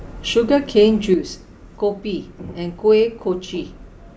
Sugar Cane Juice Kopi and Kuih Kochi